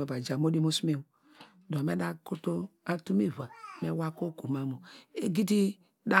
mi va ja dor me da kotu atumn iva me iva ke oku mamu egidi da